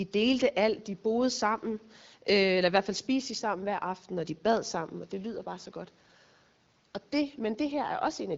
delte alt, de boede sammen, øh, eller i hvert fald spiste sammen hver aften, og de bad sammen, og det lyder bare så godt. Og det, men det her er også en af